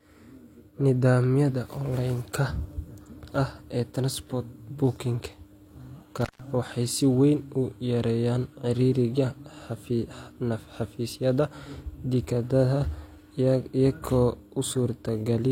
Nidaamyada online-ka ah ee transport booking-ka waxay si weyn u yareeyaan ciriiriga xafiisyada tigidhada iyagoo u suurtageliya